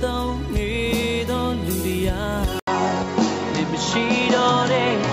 တော့နေတော့လူတရားနေမရှိတော့တဲ့